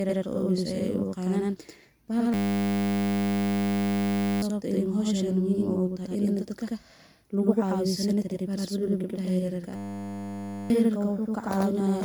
yaryarka ah always ayay u aqanan. Bahalkani, sababta ay howshan muhim ugu tahay dadka ini lugucawiyo sanitary pads weliba gabdaha yaryarka yaryarka ah wuxuu kacawinayaa